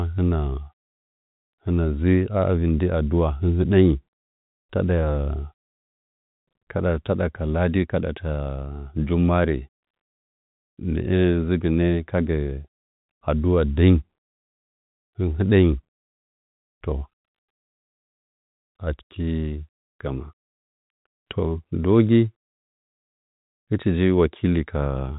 hɨn azi avin de aduwa hən hədəngi tada tada ka ladi taɗa kale jumbware nə'ə zɨgɨnə kagə adu'wa deing hən hədəngi toh achi gama tuh ndɨwogi hɨchi nji wakili are